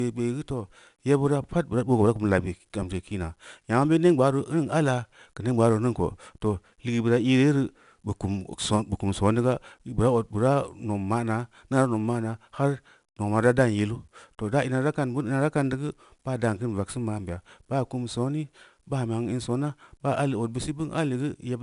gə toh yebira’a pa’at bo’o ƙo’o da bo’o ko’o da kum da’a kina nya mbe mbe neb gbaro’o tərən ala’a kə nen gbaro’o niŋ ko’o toh lego bara’a irii yarii ‘i’ kum kum soné ga’a ida ot-idaotnom manaf ida ot nom mana’a har noma da’a da’an yilul toh da’a ina da’a lan da gə ba’a da’an kən vaksu manbea ba’a al ot ba si ban al ot bi gə